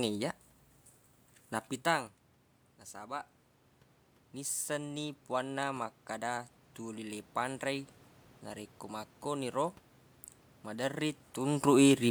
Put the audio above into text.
iyyaq nappitang nasabaq nissenni puanna makkada tuli le panrei narekko makkoniro maderriq tunruq i ri